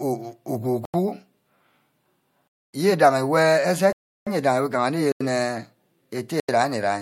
okokuhu asene wu gaha nne yene iti irai nni rai